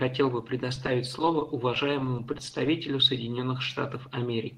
хотел бы предоставить слово уважаемому представителю Соединенных Штатов Америки.